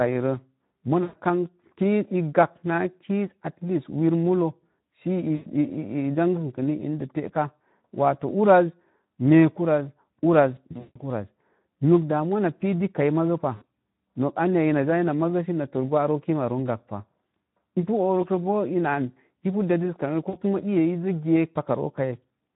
arairə mona kamɓ kiiz i gag na kiiz atleast wir mulo səl jangən ku ində te'ka wato uras meek uras, uras meek uras nok damuwa napii dikka i magəpa nok anya ina za sə ina magə sə ina tor gwa'roo kiimaroom ga'pah i pu oruktoba wa an iya pu dedəskarəi kuma iyai geek pakrookai